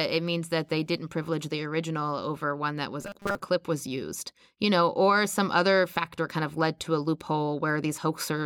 it means that they didn't privilege the original over one that was a, where a clip was used, you know, or some other factor kind of led to a loophole where these hoaxers